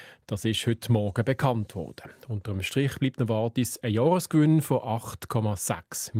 Das ist heute Morgen bekannt worden. Unter dem Strich bleibt Novartis ein Jahresgewinn von 8,6